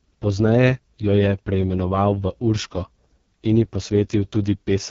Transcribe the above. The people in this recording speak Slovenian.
Pozneje jo je preimenoval v Urško in ji posvetil tudi pesem